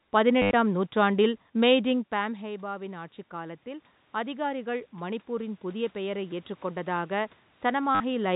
பதினெட்டாம் நூற்றாண்டில் மெய்டிங்கு பாம்ஹெய்பாவின் ஆட்சிக் காலத்தில் அதிகாரிகள் மணிப்பூரின் புதிய பெயரை ஏற்றுக்கொண்டதாக சனமாஹி